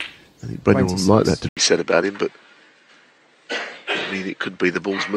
think Brendan wouldn't like that to be said about him, but I mean, it could be the ball's